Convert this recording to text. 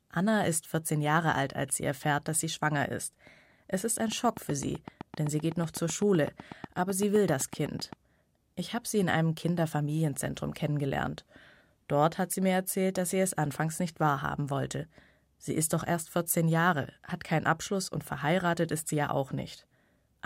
Anna ist 14 Jahre alt, als sie erfährt, dass sie schwanger ist. Es ist ein Schock für sie, denn sie geht noch zur Schule, aber sie will das Kind. Ich habe sie in einem Kinderfamilienzentrum kennengelernt. Dort hat sie mir erzählt, dass sie es anfangs nicht wahrhaben wollte. Sie ist doch erst 14 Jahre, hat keinen Abschluss und verheiratet ist sie ja auch nicht.